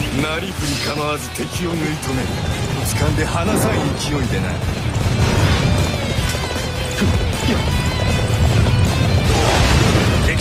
りふり構わず敵を縫い止めを掴んで離さん勢いでな